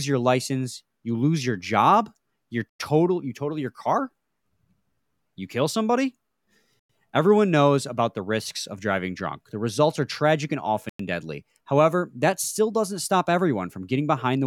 your license, you lose your job, your total, you total your car, you kill somebody. Everyone knows about the risks of driving drunk. The results are tragic and often deadly. However, that still doesn't stop everyone from getting behind the